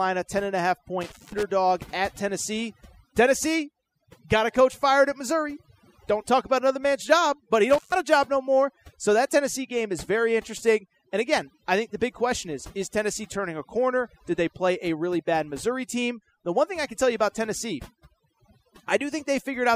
10.5 point underdog at Tennessee. Tennessee got a coach fired at Missouri don't talk about another man's job, but he a job no more. So that Tennessee game is very interesting. And again, I think the big question is is Tennessee turning a corner? Did they play a really bad Missouri team? The one thing I can tell you about Tennessee, I do think they figured out